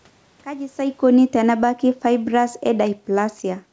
Kaji sa eikoni tenebaki eFibrous edysplasia?